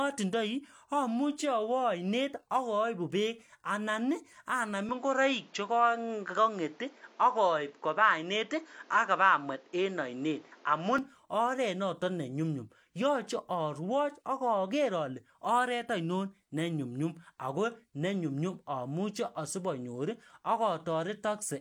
motindoi amuche awo oinet ak oibu beek anan anam ngoroik chekukong'et ii akoib kopa ainet ii ak iba mwet en oinet amun oret notok nenyunyum yoche arwochak oger ole oret ainon nenyunyum ago amuche isib anyor ii ak otoretokse